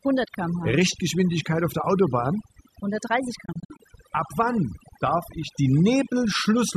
100 km/h. Richtgeschwindigkeit auf der Autobahn? 130 km/h. Ab wann darf ich die Nebelschlussleuchte